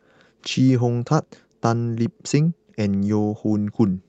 Chee Hong Tat Tan Lip Seng and Yeo Hoe Koon